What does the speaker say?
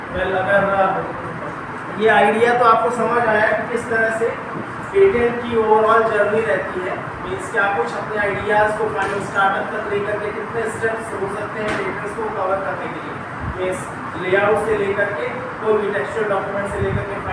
Well अगर uh, ये idea तो आपको समझ आया कि किस तरह से पेटेंट की ओवरऑल जर्नी रहती है मीन्स कि आप कुछ अपने आइडियाज़ को फाइनल स्टार्टअप तक लेकर के कितने स्टेप्स हो सकते हैं पेटेंट्स को कवर करने के लिए केस लेआउट से लेकर के कोई भी टेक्सचर डॉक्यूमेंट से लेकर के